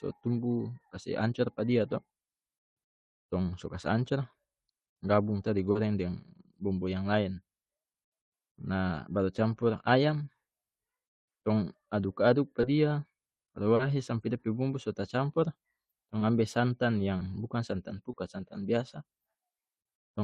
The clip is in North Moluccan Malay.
so tumbu kase ancor pa dia to tong so kase ancor gabung tadi goreng deng bumbu yang laen nah baru campur ayam tong aduk aduk pa dia ruwahe sampe dia pe bumbu so tacampur tong ambe santan yang bukan santan pukat santan biasa tong